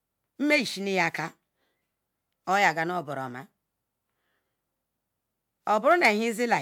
mmeyishinu yaka oyoboro ma obonru nu aheri